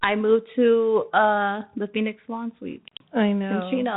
I moved to uh, the Phoenix Salon Suites. I know. In Chino.